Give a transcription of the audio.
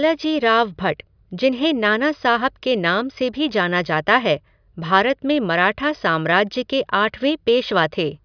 बालाजीराव भट, जिन्हें नाना साहब के नाम से भी जाना जाता है, भारत में मराठा साम्राज्य के आठवें पेशवा थे।